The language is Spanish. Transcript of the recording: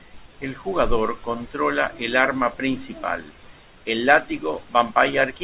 El jugador controla el arma principal, el látigo Vampire